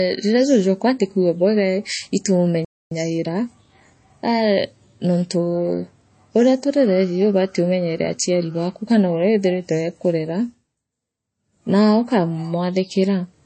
riria juju okwa utikwigua bwega ii itumumenyaira aa nontu uria turereri ubati umenyere achiari baaku kena uria eethiritwe eekunona naa ukaamwathikiraa